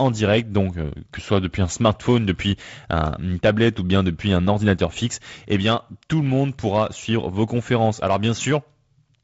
en direct, donc euh, que ce soit depuis un smartphone, depuis une tablette ou bien depuis un ordinateur fixe, eh bien tout le monde pourra suivre vos conférences. Alors bien sûr,